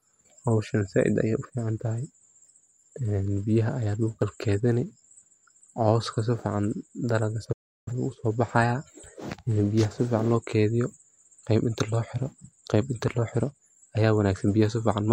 Hoshan said ayay uficantahaya oo biyaha aya lagu kala kedinah dalaga ayu usobaxayah marki biyaha sifican lokediyo qeb inta loxiro, qeb inta loxiro aya wanagsan biyah